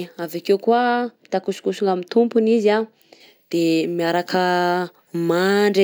avy akeo koà mitakosikosigna amin'ny tompony izy, de miaraka mandry